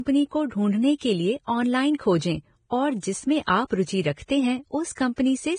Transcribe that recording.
company को ढूंढने के लिए ऑनलाइन खोजें और जिसमें आप रुचि रखते हैं उस कंपनी से